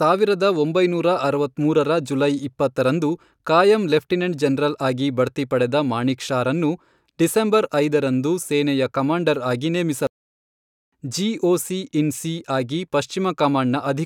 ಸಾವಿರದ ಒಂಬೈನೂರಅರವತ್ಮೂರರ ಜುಲೈ ಇಪ್ಪತ್ತರಂದು, ಕಾಯಂ ಲೆಫ್ಟಿನೆಂಟ್ ಜನರಲ್ ಆಗಿ ಬಡ್ತಿ ಪಡೆದ ಮಾಣಿಕ್ ಷಾರನ್ನು, ಡಿಸೆಂಬರ್ ಐದರಂದು ಸೇನೆಯ ಕಮಾಂಡರ್ ಆಗಿ ನೇಮಿಸಲಾಯಿತು, ಜಿಒಸಿ ಇನ್ ಸಿ ಆಗಿ ಪಶ್ಚಿಮ ಕಮಾಂಡ್ನ